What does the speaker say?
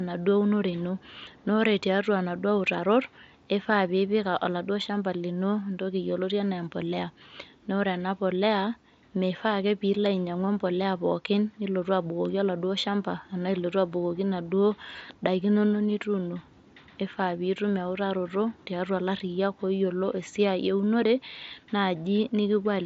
enaduoo unore ino. naa ore tiatua inaduoo utarot ifaa, pee ipik oladuo shampa lino entoki yioloti anaa empuliya, naa ore ena puliya mifaa ake pe ilo ainyiang'u empuliya pookin. nilotu, abukoki oladuo shampa, anaa ilotu abukoki, inaduo daiki inono nituuno. kifaa nitum eutaroto tiatua ilariyiak ooyiolo, esiai eunore, naaji nikipuo